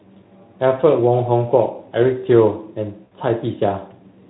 Alfred Wong Hong Kwok Eric Teo and Cai Bixia